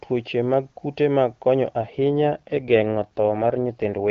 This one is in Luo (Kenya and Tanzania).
tuoche mag kute mag konyo ahinya e geng'o tho mar nyithind